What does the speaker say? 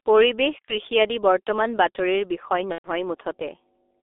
পৰিৱেশ কৃষি আদি বৰ্তমান বাতৰিৰ বিষয় নহয় মুঠতে